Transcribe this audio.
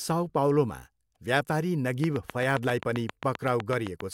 Sao पाउलोमा व्यापारी Nagib फयादलाई पनि पक्राउ गरिएको